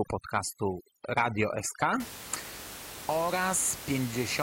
podcastu Radio SK oraz